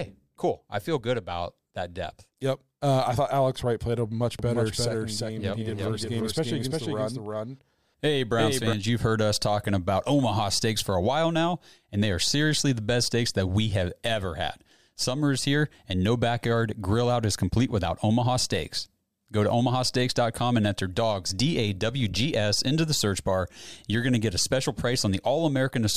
cool. I feel good about that depth. Yep. Uh, I thought Alex Wright played a much better second game yep. than he did mm-hmm. first game, especially against the run. Hey, Browns fans, you've heard us talking about Omaha steaks for a while now, and they are seriously the best steaks that we have ever had. Summer is here, and no backyard grill out is complete without Omaha steaks. Go to omahasteaks.com and enter dawgs, D A W G S, into the search bar. You're going to get a special price on the All American